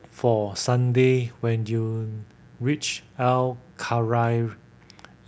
for Sunday when you reach Al Khairiah